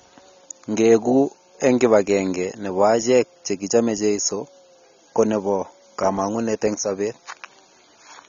ngeegu eng kip akenge nebo achek chekichame cheso ko nebo kamangut eng sabet